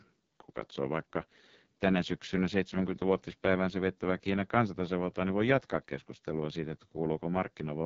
kun katsoo vaikka – tänä syksynä 70-vuotispäivänsä viettävää Kiinan kansantasavaltaa, niin voi jatkaa keskustelua siitä, että kuuluuko markkinavoimat,